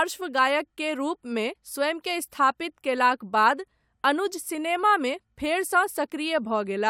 पार्श्व गायक केर रूपमे, स्वयंकेँ स्थापित कयलाक बाद, अनुज, सिनेमामे फेरसँ सक्रिय भऽ गेलाह।